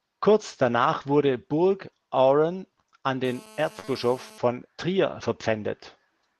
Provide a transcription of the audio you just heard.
Kurz danach wurde Burg Ouren an den Erzbischof von Trier verpfändet.